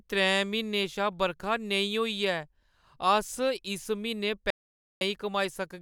त्रैं म्हीनें शा बरखा नेईं होई ऐ। अस इस म्हीनै नेईं कमाई सकगे।